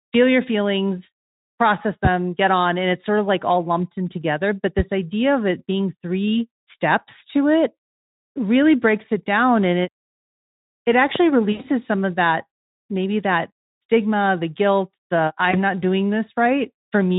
feel your feelings, process them, get on. And it's sort of like all lumped in together. But this idea of it being three steps to it really breaks it down and it it actually releases some of that maybe that stigma the guilt the i'm not doing this right for me